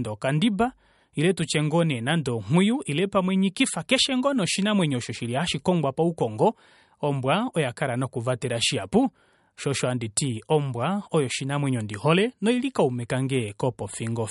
okandimba ile tutye ngoo nee nande omywiyu ile pamwe nikifa keshe ngoo nee oshinamwenyo osho shili hashi kongwa paukongo, ombwa oyakala noku vatela shihapu shoo osho handiti ombwa oyo oshinamwenyo ndihole noili kaume kange kopofingo